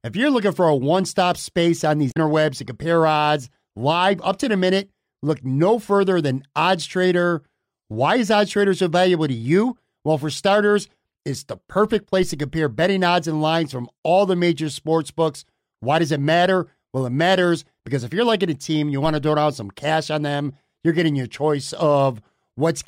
If you're looking for a one stop space on these interwebs to compare odds live up to the minute, look no further than Odds Trader. Why is Odds Trader so valuable to you? Well, for starters, it's the perfect place to compare betting odds and lines from all the major sports books. Why does it matter? Well, it matters because if you're liking a team, you want to throw down some cash on them. You're getting your choice of what's